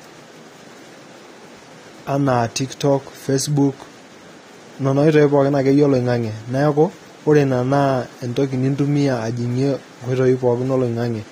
anaa tiktok, faceboook, nena oitoi pookin akeyie oloing'ang'e. Neeku ore ina naa entoki nitumia ajing'ie nkoitoi pookin oloing'ang'e